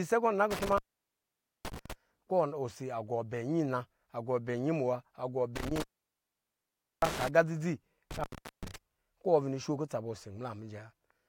isɛ kɔ ɔnna kɔ osi a gɔɔ bɛ inyi ina a gɔɔ bɛ inyi muwa a gɔɔ bɛ aga dzidzi